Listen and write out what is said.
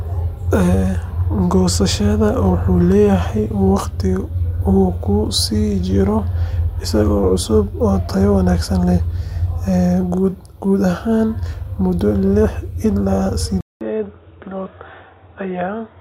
goosashada wuxuu leeyahay waqti uu ku sii jiro isagoo cusub oo tayo wanaagsan leh. Guud ahaan, muddo lix ilaa siddeed bilood ayaa